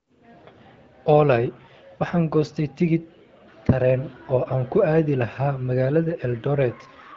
Olly waxaan goostay tigidh tareen oo aan ku aadi lahaa magaalada Eldoret